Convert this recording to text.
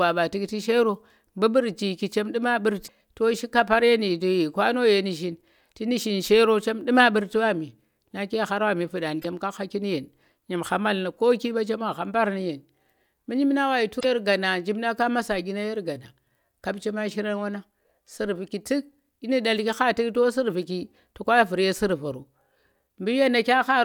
gwaɓa tu̱k tu̱, shi yero, mu mɓu̱r jiki chem nɗu̱ ma mɗurtu̱ to shi kapar kwano ye nu̱zhin, tu̱ nu̱zhin shi yero, chem nɗu̱ ma mɓu̱rtu̱ wami na ke khan wami fu̱nɗa nu̱ kom ka khaki nu̱ yen, ɗyem kha mal nu̱ koki ɓa, chema kha mal nu̱ koki ɓa, chema kha mɓar nu̱ yen, mu chimnang wa yi turmi ye gana, chimnang ko masa ɗyinang yer gana, kap chema shirang wonnang su̱rvu̱ki tu̱k ɗyi nu̱ nɗalki to su̱rviki to ka vu̱r ye su̱rvoro, mu nyeena kya kharo,